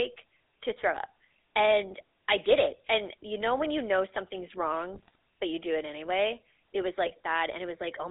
like to throw up. And I did it. And you know, when you know something's wrong, but you do it anyway, it was like that. And it was like, oh